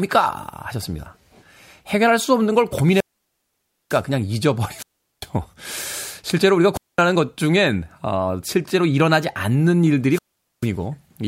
합니까 하셨습니다. 해결할 수 없는 걸 고민해봐야 그냥 잊어버리는 거죠. 실제로 우리가 고민하는 것 중엔 어, 실제로 일어나지 않는 일들이 대부분이고